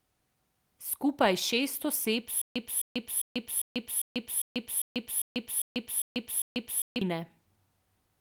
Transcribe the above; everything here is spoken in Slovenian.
Skupaj šest oseb podkupnine.